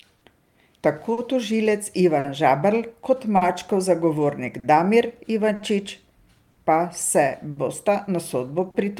Tako tožilec Ivan Žaberl kot Mačkov zagovornik Damir Ivančič pa se bosta na sodbo